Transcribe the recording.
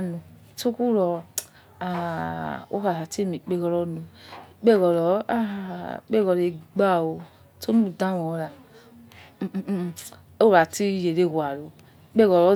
so khuro haha okhara phe mie ikpeghoro haha ikpeghoro gba sehiza moi urati khefie ghuaro ikpeghoro